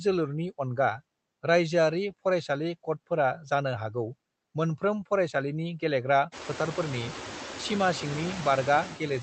जोलुरनि अनगा, राइजोआरि फरायसालि क'डफोरा जानो हागौ मोनफ्रोम फरायसालिनि गेलेग्रा फोथारफोरनि सीमासिंनि बारगा